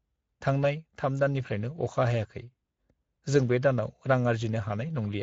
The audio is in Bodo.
थांनाय 3 दाननिफ्रायनो अखा हायाखै। जों बे दानाव रां आर्जिनो हानाय नंलिया।